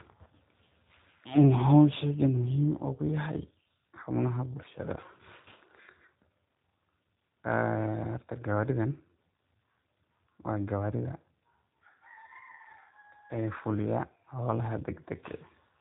Maxuu shaygaan muhiim u yahay xarumaha bulshada? Horta, gaariyadan waa gaadiidha fuliya hawlaha deg-degga ah